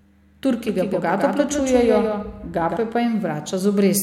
Turki ga bogato plačujejo, Gape pa jim vrača z obrestmi.